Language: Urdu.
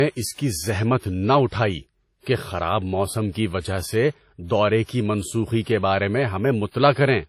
نے اس کی زحمت نہ اٹھائی کہ خراب موسم کی وجہ سے دورے کی منسوخی کے بارے میں ہمیں مطلع کریں۔